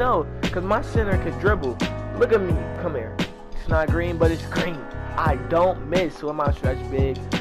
know. Because my center can dribble. Look at me. Come here. It's not green, but it's green. I don't miss with my stretch bigs.